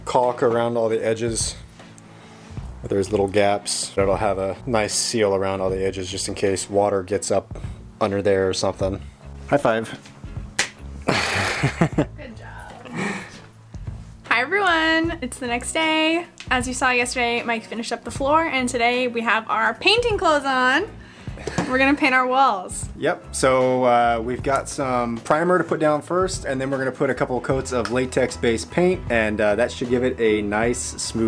caulk around all the edges there's little gaps. It'll have a nice seal around all the edges just in case water gets up under there or something. High five. Good job. Hi everyone, it's the next day. As you saw yesterday, Mike finished up the floor and today we have our painting clothes on. We're gonna paint our walls. Yep, so uh, we've got some primer to put down first and then we're gonna put a couple coats of latex-based paint and uh, that should give it a nice smooth